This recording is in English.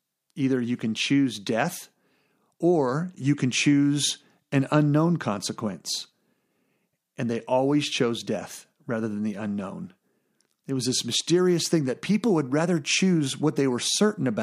either you can choose death or you can choose an unknown consequence. And they always chose death rather than the unknown. It was this mysterious thing that people would rather choose what they were certain